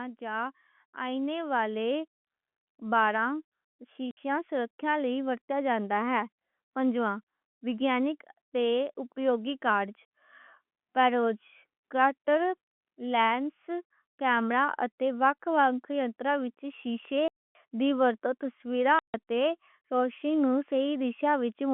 جاں آئنے والے باراں شیشے سرکھیا لئی ورتے جاندے ہن۔ پنجواں، وگیانک تے یوگک کارج، شیشے دی ورتوں تصویراں تے فوٹوئیں لئی اتے روشنی نوں صحیح دشا وِچ